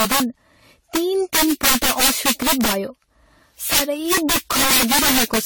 तिन तिनपल्ट अस्वीकृत भयो। साह्रै दुःख लागिरहेको